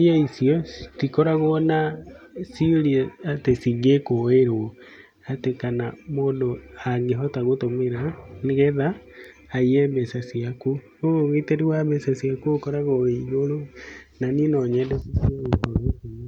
icio citikoragwo na ciũria atĩ cingĩkuĩrwo ati kana mũndũ angĩhota gũtũmĩra, nĩ getha aiye mbeca ciaku. Ũguo ũgitĩri wa mbeca ciaku ũkoragwo wĩ igũrũ na niĩ no nyende.